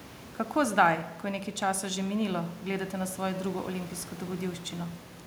Kako zdaj, ko je nekaj časa že minilo, gledate na svojo drugo olimpijsko dogodivščino?